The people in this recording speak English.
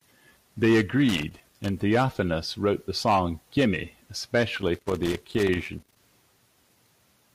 They agreed and Theofanous wrote the song "Gimme" especially for the occasion.